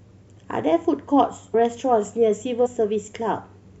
are there food courts restaurants near Civil Service Club